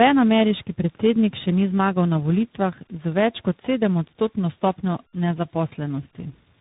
Noben ameriški predsednik še ni zmagal na volitvah z več kot sedemodstotno stopnjo nezaposlenosti.